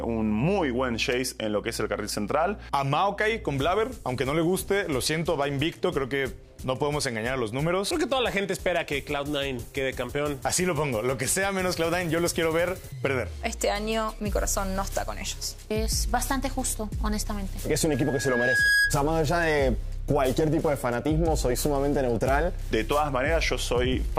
un muy buen chase en lo que es el carril central. A Maokai con Blaber, aunque no le guste, lo siento, va invicto, creo que no podemos engañar los números. Creo que toda la gente espera que Cloud9 quede campeón. Así lo pongo. Lo que sea menos Cloud9, yo los quiero ver perder. Este año mi corazón no está con ellos. Es bastante justo, honestamente. Es un equipo que se lo merece. O sea, más allá de cualquier tipo de fanatismo, soy sumamente neutral. De todas maneras, yo soy